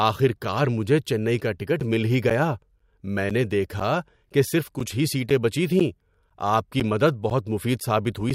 آخر کار مجھے چنئی کا ٹکٹ مل ہی گیا۔ میں نے دیکھا کہ صرف کچھ ہی سیٹیں بچی تھیں۔ آپ کی مدد بہت مفید ثابت ہوئی،